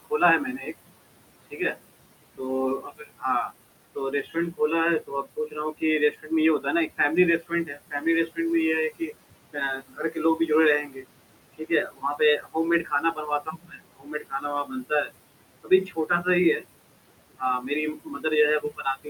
खोला है मैंने एक ठीक है तो अब हाँ तो रेस्टोरेंट खोला है तो अब सोच रहा हूँ कि रेस्टोरेंट में ये होता है ना एक फैमिली रेस्टोरेंट है फैमिली रेस्टोरेंट में ये है कि अ, घर के लोग भी जुड़े रहेंगे ठीक है वहाँ पे होममेड खाना बनवाता हूँ मैं होममेड खाना वहाँ बनता है अभी छोटा सा ही है हाँ मेरी मदर जो है वो बनाती है